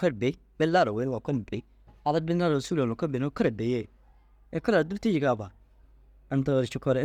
bêyi, bini laruu weri lokol bêyi. Abba bini laruu ye sûruu ye lokol bênno kira bêi yee? Kira ru dûrtii yiki abba intoore cikoore